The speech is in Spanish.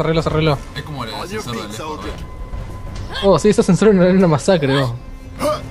arregló, se arregló. Es como el ascensor Oh, sí, ese ascensor era una masacre, ¿no?